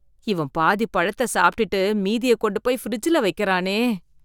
இவன் பாதி பழத்த சாப்ட்டுட்டு மீதிய கொண்டுப் போய் ஃப்ரிட்ஜ்ல வெக்கறானே.